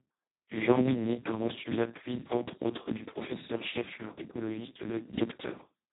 Jean Ouimet a reçu l'appui entre autres du professeur chercheur-écologiste le Dr.